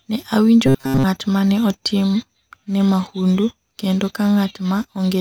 ne awinjo ka ng'at mane otim ne mahundu kendo ka ng'at ma onge